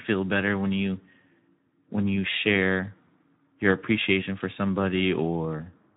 feel better when you when you share your appreciation for somebody or